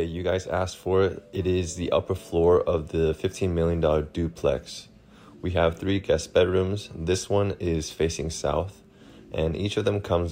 you guys asked for it. It is the upper floor of the $15 million duplex. We have three guest bedrooms. This one is facing south, and each of them comes